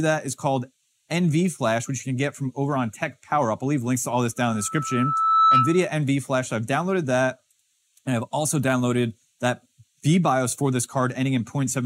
that is called NV Flash, which you can get from over on Tech Power I'll leave links to all this down in the description. NVIDIA NV Flash. So I've downloaded that and I've also downloaded that bios for this card ending in